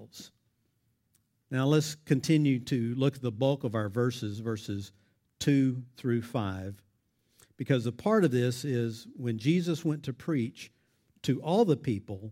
Now let's continue to look at the bulk of our verses, verses 2 through 5, because a part of this is when Jesus went to preach to all the people,